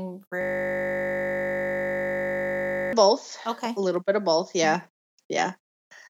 ruin both. Okay. A little bit of both. Mm. Yeah, yeah.